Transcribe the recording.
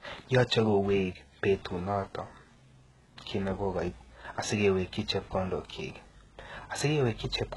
yoche kowek betut noton kit ne kokoib asi kewekyi chepkondokyik. Asi kewekyi